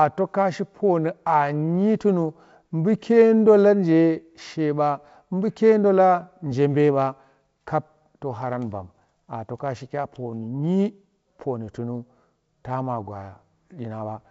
toka shi pooni anyi tunu buke ndola nje sho ba buke ndola, nje be ba kap to kharan bam a toka shi kya dyi pooni tunu tama gwa dyina ba